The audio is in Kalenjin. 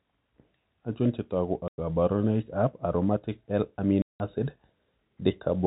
Achon chetogu kaborunik Aromatic L amino acid